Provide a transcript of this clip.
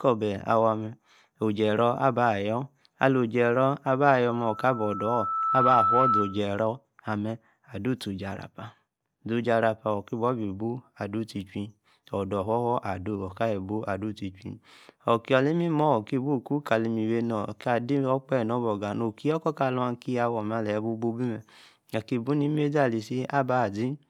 ni-ki-kor-bahíe. awaa-mee. oji-ero aba-ayor. alo-oji ero. aba-ayor mee. okaa. abu-odor. aba-fuo-zee oj̄i-ero. adotiê-oj̄i arrapa. zee-oj̄i arrapa oki-bua bī-bu. adu-ttie. ichui. odor-ofua-tua ka-doo. ka-bi bu adu-ttie ichui. oka-límimor ka-bi-kuu. ka-li-miwinor. ka-bí-kuu. ador-okpahe. nobe-oga. no-kior-okor-ka. aluu aki. awor. ommee. aliye. ibu-bi-mee. ee-yi tee-buu ní. mazii. ali-si. aba-zee.